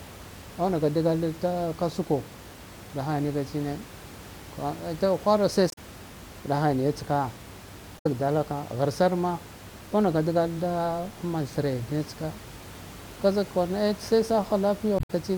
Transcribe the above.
aunaka da dgal da kasuko uɗahe nka tsine ka to ghwara sai uɗahe niyatska zik dalaka ghrsarma aunaka dgal da man thre niyatska ka zik kwarane sakha lafiya nika tsine